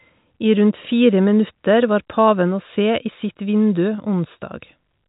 I rundt fire minutter var paven å se i sitt vindu onsdag.